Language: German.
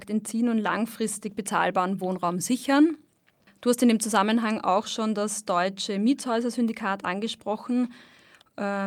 entziehen und langfristig bezahlbaren Wohnraum sichern. Du hast in dem Zusammenhang auch schon das Deutsche Mietshäuser-Syndikat angesprochen ähm,